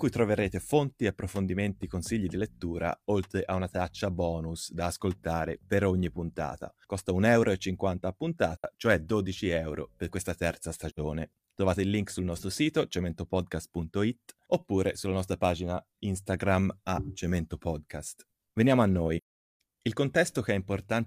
cui troverete fonti, approfondimenti, consigli di lettura, oltre a una traccia bonus da ascoltare per ogni puntata. Costa 1,50€ a puntata, cioè 12 euro per questa terza stagione. Trovate il link sul nostro sito cementopodcast.it oppure sulla nostra pagina Instagram a Cemento Podcast. Veniamo a noi. Il contesto che è importante